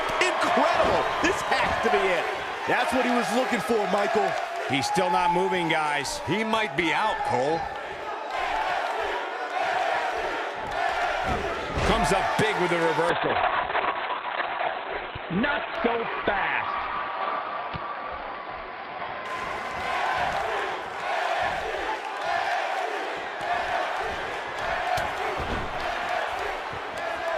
Incredible. This has to be it. That's what he was looking for, Michael. He's still not moving, guys. He might be out, Cole. Comes up big with the reversal. Not so fast.